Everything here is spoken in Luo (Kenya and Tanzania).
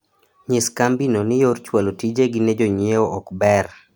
nyis kambino ni yor chwalo tijegi ne jonyiewo ok ber